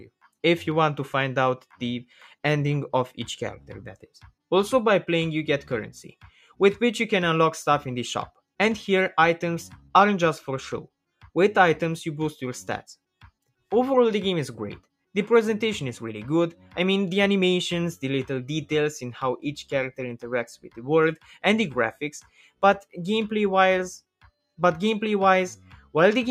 if you want to find out the ending of each character that is. Also by playing you get currency, with which you can unlock stuff in the shop. And here items aren't just for show, with items you boost your stats. Overall the game is great. The presentation is really good, I mean the animations, the little details in how each character interacts with the world and the graphics, but gameplay wise, but gameplay wise, while the